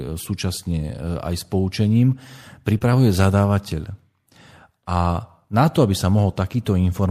súčasne e, aj s poučením, pripravuje zadávateľ. A na to, aby sa mohol takýto informovaný